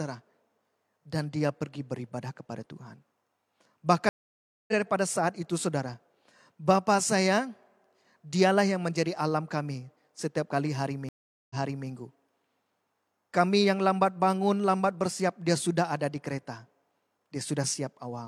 saudara dan dia pergi beribadah kepada Tuhan. Bahkan daripada saat itu saudara, Bapak saya dialah yang menjadi alam kami setiap kali hari Minggu. Kami yang lambat bangun, lambat bersiap, dia sudah ada di kereta. Dia sudah siap awal.